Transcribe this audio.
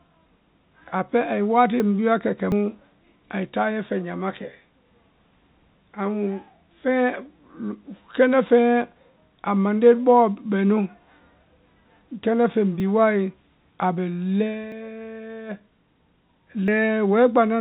a pɛɛ ai wati léŋ bi wa kɛ kɛmu ai tayɛ fɛnyama kɛ. amuu fɛɛ- kɛndɛ fɛɛ a msnde bɔɔ bɛ nu, kɛndɛ feŋ bhii wae a bɛ lɛɛɛ, lɛɛ wɛ gba na